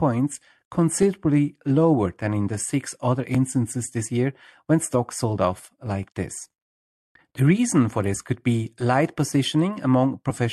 points, considerably lower than in the six other instances this year when stocks sold off like this. The reason for this could be light positioning among professional